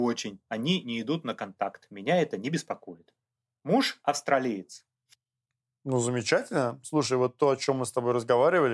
очень. Они не идут на контакт. Меня это не беспокоит. Муж австралиец. Ну, замечательно. Слушай, вот то, о чем мы с тобой разговаривали,